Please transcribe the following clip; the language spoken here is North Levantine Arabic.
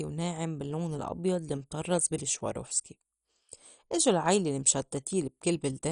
وناعِم باللّون الأبيض المطرّز بال سواروفسكي. إجو العيلة المشتّتين بكِل بلدان